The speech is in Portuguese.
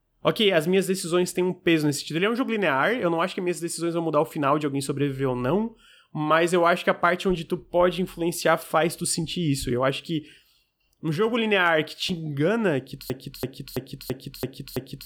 Ok, as minhas decisões têm um peso nesse sentido. Ele é um jogo linear, eu não acho que minhas decisões vão mudar o final de alguém sobreviver ou não, mas eu acho que a parte onde tu pode influenciar faz tu sentir isso. Eu acho que um jogo linear que te engana, que tu